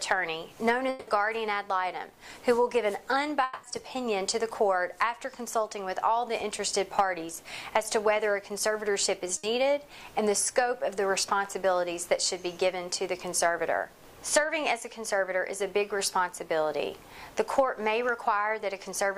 attorney, known as guardian ad litem, who will give an unbiased opinion to the court after consulting with all the interested parties as to whether a conservatorship is needed and the scope of the responsibilities that should be given to the conservator. Serving as a conservator is a big responsibility. The court may require that a conservator